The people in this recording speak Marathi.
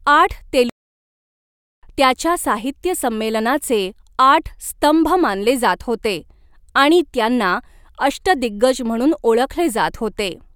आठ तेलुगू त्याच्या साहित्य संमेलनाचे आठ स्तंभ मानले जात होते आणि त्यांना अष्टदिग्गज म्हणून ओळखले जात होते.